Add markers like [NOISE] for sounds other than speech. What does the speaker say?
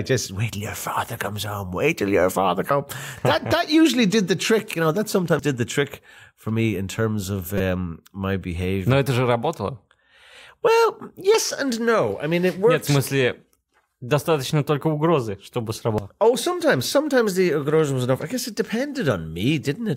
just wait till your father comes home, wait till your father comes home. That [LAUGHS] that usually did the trick, you know. That sometimes did the trick for me in terms of um, my behavior. No, it же работало. Well, yes and no. I mean, it worked. Нет, в смысле, Достаточно только угрозы, чтобы сработало. Oh, sometimes, sometimes the угроза was enough. I guess it depended on me, didn't it?